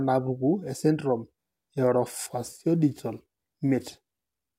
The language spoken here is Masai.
onaapuku esindirom eOrofaciodigital imiet?